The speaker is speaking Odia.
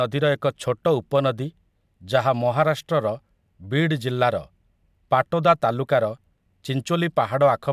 ନଦୀର ଏକ ଛୋଟ ଉପନଦୀ ଯାହା ମହାରାଷ୍ଟ୍ରର ବିଡ୍ ଜିଲ୍ଲାର ପାଟୋଦା ତାଲୁକାର ଚିଞ୍ଚୋଲି ପାହାଡ଼